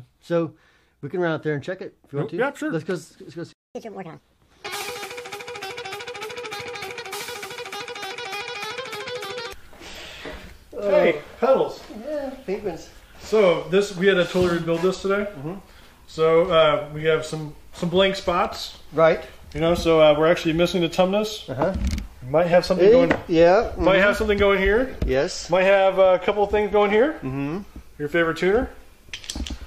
So we can run out there and check it if you want to. Yeah, sure. Let's go, let's go see what you're working on. Hey, oh. pedals. Yeah, penguins. So this we had to totally rebuild this today. Mm -hmm. So uh, we have some some blank spots. Right. You know, so uh, we're actually missing the Tumnus. Uh huh. might have something going. Yeah. Mm-hmm. Might mm -hmm. have something going here. Yes. Might have a couple of things going here. Mm hmm Your favorite tuner.